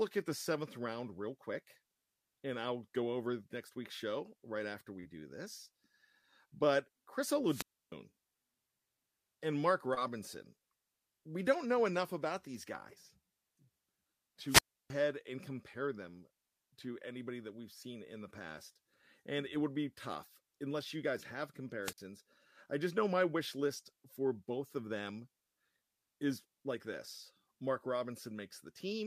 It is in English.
look at the seventh round real quick, and I'll go over next week's show right after we do this. But Chris Oladokun and Mark Robinson, we don't know enough about these guys to ahead and compare them to anybody that we've seen in the past. And it would be tough unless you guys have comparisons. I just know my wish list for both of them is like this Mark Robinson makes the team,